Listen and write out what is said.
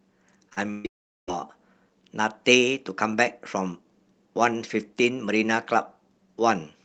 I'm waiting Nanette to come back from One fifteen Marina Club One